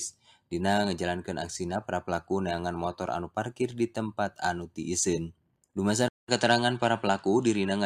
Dina ngejalankan aksina para pelaku neangan motor anu parkir di tempat anu tiisin. Dumasar kena keterangan para pelaku dirina